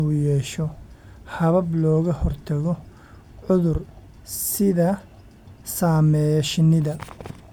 yeesho habab looga hortago cudur-sidaha saameeya shinnida.